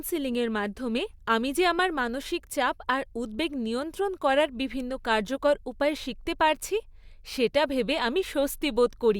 Counselling এর মাধ্যমে আমি যে আমার মানসিক চাপ আর উদ্বেগ নিয়ন্ত্রণ করার বিভিন্ন কার্যকর উপায় শিখতে পারছি, সেটা ভেবে আমি স্বস্তি বোধ করি।